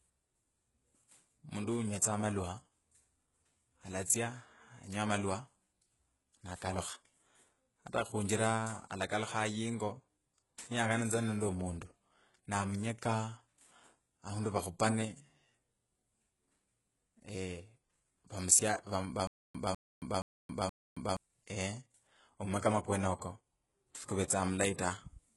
Mundu unywetsa amalwa alatsya anywe amalwa nakalukha. Ata khunjira alakalukha yingo. niyakana tsa nende omundu namunyeka aundi vakhupane. vamusya van- mwima kama okwenoko sikuvetsa mulayi ta.